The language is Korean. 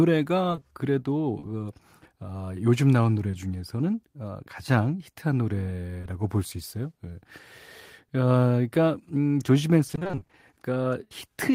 노래가 그래도 어, 어, 요즘 나온 노래 중에서는 어, 가장 히트한 노래라고 볼 수 있어요. 예. 어, 그러니까 음, 조지 벤스는 그러니까